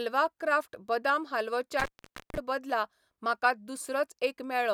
Halwa craft बदाम हालवो च्या बदला म्हाका दुसरोच एक मेळ्ळो.